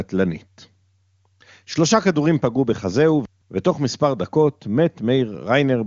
קטלנית. שלושה כדורים פגעו בחזהו, ותוך מספר דקות מת מאיר ריינר